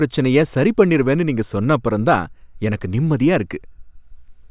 பிரச்சனைய சரி பண்ணிருவேன்னு நீங்க சொன்னப்பறம் தான் எனக்கு நிம்மதியா இருக்கு.